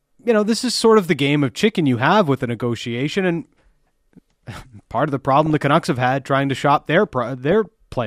you know, this is sort of the game of chicken you have with a negotiation. And part of the problem the Canucks have had trying to shop their, their